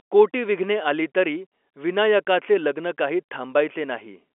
कोटीविघ्ने आली तरी विनायकाचे लग्न काही थांबायचे नाही!